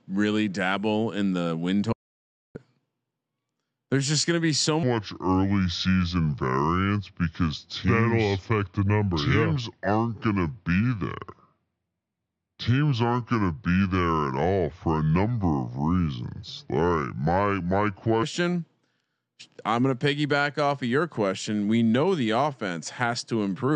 really dabble in the win total There's just going to be so much early season variance because teams that'll affect the number. Teams yeah. aren't going to be there. Teams aren't going to be there at all for a number of reasons. All right, my my question I'm going to piggyback off of your question. We know the offense has to